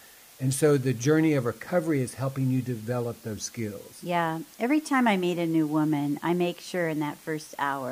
And so the journey of recovery is helping you develop those skills. Yeah. Every time I meet a new woman, I make sure in that first hour